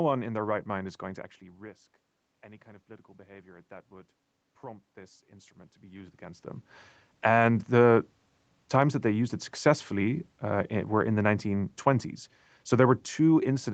one in their right mind is going to actually risk any kind of political behavior that would prompt this instrument to be used against them. And the times that they used it successfully uh, were in the 1920s. So there were two incidents,